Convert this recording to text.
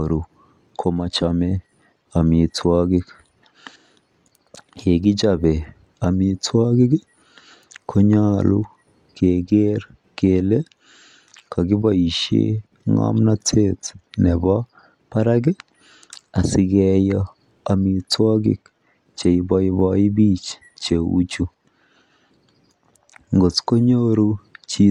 komachomeii amwitwakik yekichopee amwitwakik konyoluu keroo kelee kakipoishee ngomnotet neboo Barak ngonyoruu